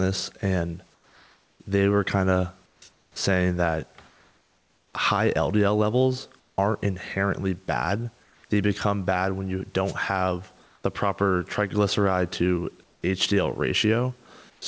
this, and they were kind of saying that high LDL levels aren't inherently bad. They become bad when you don't have the proper triglyceride to HDL ratio.